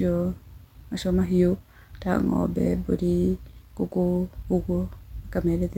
nacio mahiũ ta ng'ombe, mbũri, ngũkũ ũguo ĩkamerethera